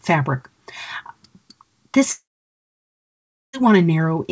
fabric. This want to narrow